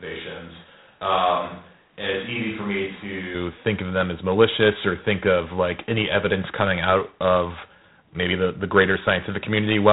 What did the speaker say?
motivations, um, and it's easy for me to think of them as malicious or think of like any evidence coming out of maybe the the greater scientific community.